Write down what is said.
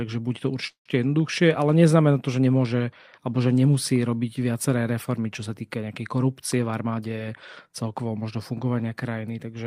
takže bude to určite jednoduchšie, ale neznamená to, že nemôže alebo že nemusí robiť viaceré reformy, čo sa týka nejakej korupcie v armáde, celkovo možno fungovania krajiny, takže